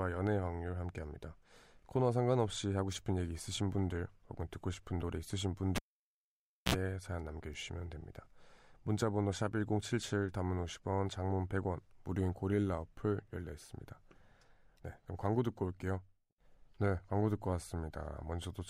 연애 확률 함께 합니다. 코너 상관없이 하고 싶은 얘기 있으신 분들 혹은 듣고 싶은 노래 있으신 분들 편하게 사연 남겨주시면 됩니다. 문자번호 샵1077 담은 50원 장문 100원 무료인 고릴라 어플 열려 있습니다. 네 그럼 광고 듣고 올게요. 네 광고 듣고 왔습니다. 먼저